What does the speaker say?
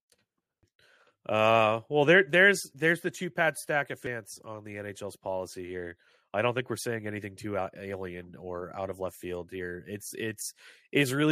Uh, well, there, there's, there's the two pad stack official stance on the NHL's policy here. I don't think we're saying anything too alien or out of left field here. It's, it's, is really